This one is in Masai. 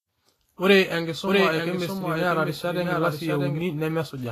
Ore enkisuma ekemistri neeta rishat enkilasi einu, nemesuja